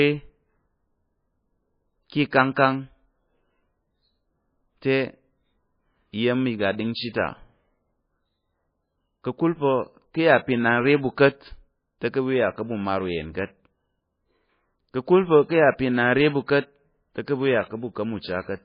ká̱ ikangkang, te iya̱m iga aɗəngchi ta ka̱kul pa̱ ka yà pa̱ inan re ɓu ka̱t te ka̱ ɓu iya ka̱ ɓu mar uyen ka̱t, ka̱kul pa̱ inan re ɓu te ka̱ ɓu iya ka̱ ɓu ka̱m uchar ka̱t,